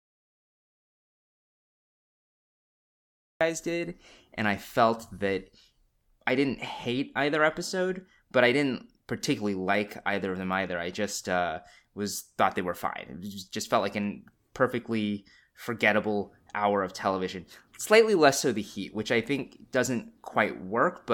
guys did, and I felt that I didn't hate either episode, but I didn't particularly like either of them either. I just uh, was thought they were fine. It just felt like an perfectly forgettable hour of television. Slightly less so the Heat, which I think doesn't quite work,